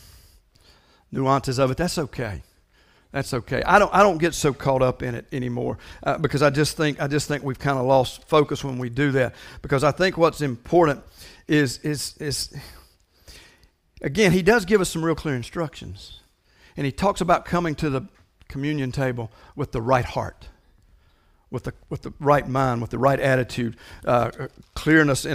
nuances of it, that's okay. That's okay. I don't, I don't get so caught up in it anymore uh, because I just think I just think we've kind of lost focus when we do that because I think what's important is is is again he does give us some real clear instructions and he talks about coming to the communion table with the right heart with the, with the right mind, with the right attitude, uh, clearness in,